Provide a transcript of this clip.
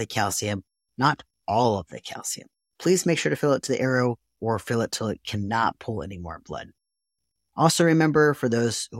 the calcium, not all of the calcium. Please make sure to fill it to the arrow or fill it till it cannot pull any more blood. Also, remember for those who